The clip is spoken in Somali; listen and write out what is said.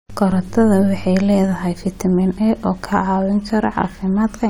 Karootadu waxay leedahay fiitamiin A oo ka caawiya caafimaadka